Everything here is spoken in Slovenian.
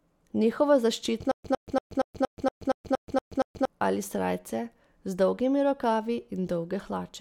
Njihova zaščitna ali srajce z dolgimi rokavi in dolge hlače.